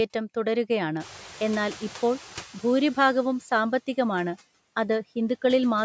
തുടരുകയാണ്, എന്നാൽ ഇപ്പോൾ ഭൂരിഭാഗവും സാമ്പത്തികമാണ്, അത് ഹിന്ദുക്കളിൽ